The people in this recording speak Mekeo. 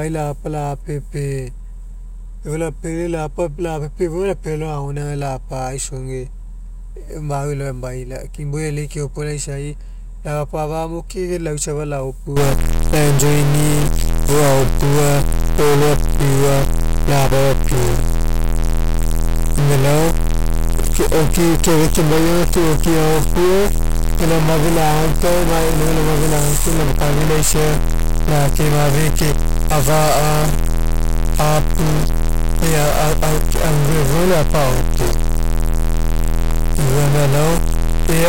la lapepe efua aga lapealai lalao agoainagai lapa aisoge mau elao emai ke imoi e'elei keopua laisa lapa afagamo mo ke lau safa laopua lajoini'i fou aopua polo apiua lapa apiua emai elao ke oki keafia kemai aga ke oki aopua elao mafe laagaukae lamai lalao mage lagaukae lakafilaisa lake mafe ke afa'a apu lai a aufa efua aga lai apa aopua. Efua amai alao ea